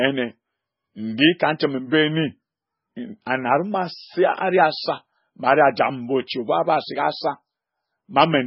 eyine nde ka nchimi mba eni mm ana rum asa se areh asir ma areh ajak mbaochi asika asi asir ma mme